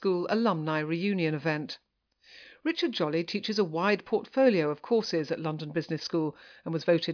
School Alumni Reunion event. Richard Jolly teaches a wide portfolio of courses at London Business School and was voted